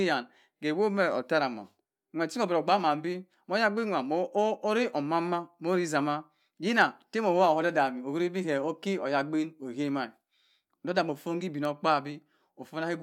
houmi, ke owoa mẹ ottara ma, nwett ting onnon baak man bi ma oyabink nwa mo ra omoman mo ra zama yina ta mo owowbu ka odan-odami owuri ke oki oyabin, idam-odami ofon ki ibinokpaabyi, ofona ki